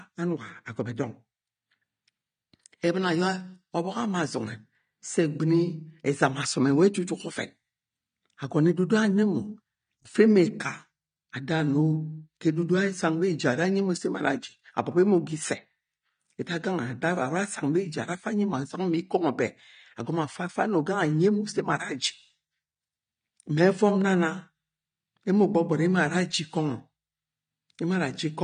anuga agobe dong ebin ayo obok ama azongo se egbini ezam asom ewe ejujuk oven agono edudu ye ano mo afe emo eka ada ano ga edudu asang beji ara anyi emo sa aji abobo emo gi ise eda gange awa asang ma ikongho be agomo afu afa ano gange anyi emo se ara aji me evom nana emo se ara aji ikongho emo ara ikongho